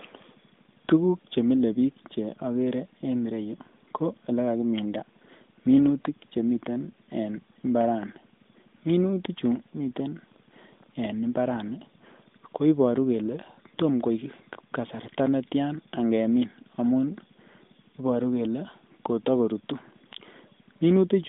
Tuguk chemile biik che agere en ireyu ko olekakiminda minutik chemiten en imbarani. Minuti chu miten en imbarani ko ibaru kele tom koip kasarta netian ngemin amun ibaru kele kotakorutu. Minuti